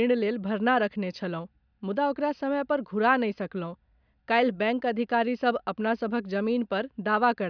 ऋण लेल भरना रखने छलहुँ मुदा ओकरा समय पर घुरा नहि सकलहुँ। काल्हि बैङ्क अधिकारी सब अपना सभक जमीन पर दावा